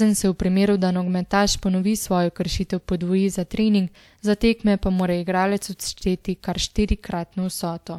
se v primeru, da nogometaš ponovi svojo kršitev podvoji za trening, za tekme pa mora igralec odšteti kar štirikratno vsoto.